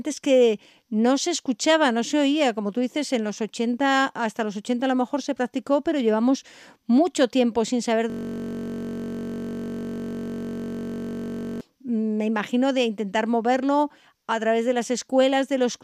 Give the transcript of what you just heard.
es que no se escuchaba, no se oía. Como tú dices, en los 80, hasta los 80 a lo mejor se practicó, pero llevamos mucho tiempo sin saber mm, me imagino, de intentar moverlo, a través de las escuelas, de los